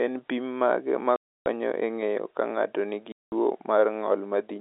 En pim mage ma konyo e ng’eyo ka ng’ato nigi tuwo mar ng’ol ma dhi